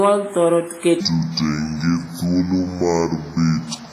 thoro keto tenge thuolo mar bet